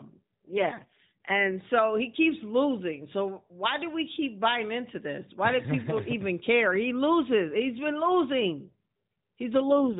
him. Yeah. And so he keeps losing. So why do we keep buying into this? Why do people even care? He loses. He's been losing. He's a loser.